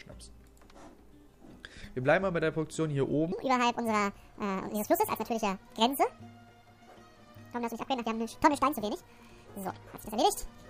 Wir bleiben mal bei der Produktion hier oben, überhalb unserer, äh, dieses Flusses, als natürliche Grenze. Warum darfst du nicht upgraden. Ach, wir haben eine Tonne Stein zu wenig. So, hat sich das erledigt.